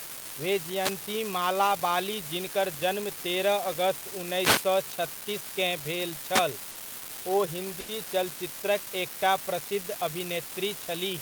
वेजयन्ती माला बाली जिनकर जन्म तेरह अगस्त उन्नैस सए छत्तीसकेँ भेल छल, ओ हिन्दी चलचित्रक एकटा प्रसिद्ध अभिनेत्री छलीह।